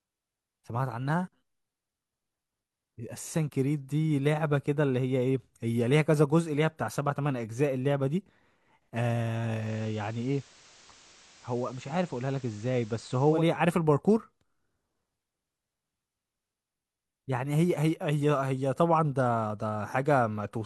سمعت عنها اساسن كريد دي لعبة كده اللي هي ايه هي ليها كذا جزء ليها بتاع سبع تمن اجزاء اللعبة دي آه يعني ايه هو مش عارف اقولها لك ازاي بس هو ليه عارف الباركور يعني هي هي هي هي طبعا ده ده حاجة ما